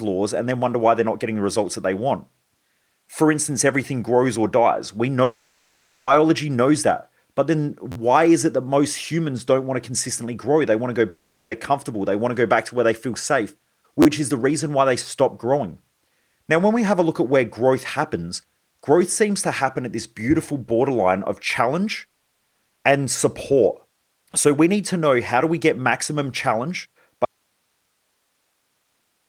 laws and then wonder why they're not getting the results that they want. For instance, everything grows or dies. We know Biology knows that. But then why is it that most humans don't want to consistently grow? They want to go comfortable. They want to go back to where they feel safe, which is the reason why they stop growing. Now, when we have a look at where growth happens, growth seems to happen at this beautiful borderline of challenge and support. So we need to know how do we get maximum challenge, but